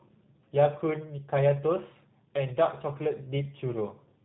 Ya Kun Kaya Toast and dark chocolate dipped churro